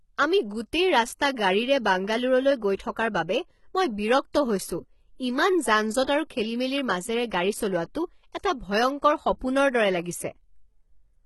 আমি গোটেই ৰাস্তা গাড়ীৰে বাংগালোৰলৈ গৈ থকাৰ বাবে মই বিৰক্ত হৈছোঁ। ইমান যান জঁট আৰু খেলিমেলিৰ মাজেৰে গাড়ী চলোৱাটো এটা ভয়ংকৰ সপোনৰ দৰে লাগিছে!